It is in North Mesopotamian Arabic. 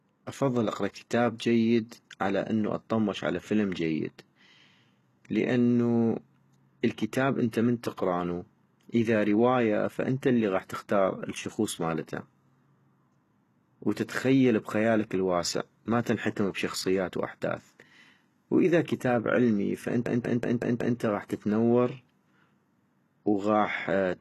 افضل اقرا كتاب جيد على انو اطمش على فلم جيد - لانوو الكتاب انت من تقرانو اذا رواية فانت غاح تختار الشخوص مالتا ، وتتخيل بخيالك الواسع، ماتنحكم بشخصيات واحداث، واذا كتاب علمي فانت غاح تتنور، وغاح